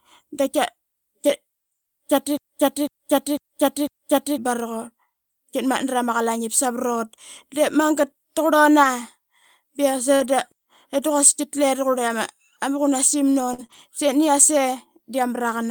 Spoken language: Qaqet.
da tkia tit ip baraqun, qitmatna rama qalain ip savrut Diip magat da qurluna de da quasik tkile raqurla i ama qunasim nunba sip niase da qiamraqan